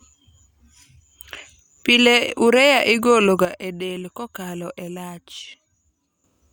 PIle urea igolo ga e del kokalo e lach